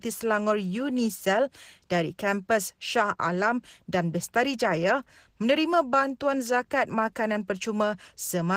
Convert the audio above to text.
Selangor UNISEL dari kampus Shah Alam dan Bestari Jaya menerima bantuan zakat makanan percuma semalam.